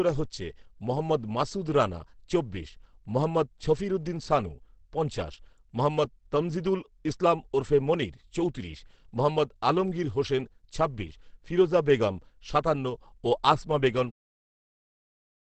হচ্ছে, মহম্মদ মাসুদ রানা চব্বিশ, মহম্মদ ছফির উদ্দিন শানু পঞ্চাশ, মহম্মদ তমজিদুল ইসলাম ওরফে মনির চৌত্রিশ, মহম্মদ আলমগীর হোসেন ছাব্বিশ, ফিরোজা বেগম সাতান্ন ও আসমা বেগম বিয়াল্লিশ